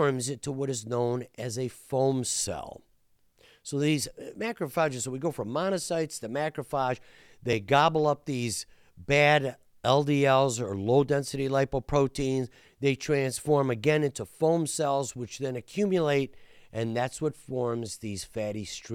it to what is known as a foam cell. So these macrophages, so we go from monocytes to macrophage, they gobble up these bad LDLs or low density lipoproteins. They transform again into foam cells, which then accumulate and that's what forms these fatty streaks